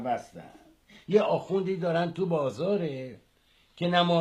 دربستن یه آخوندی دارن تو بازاره که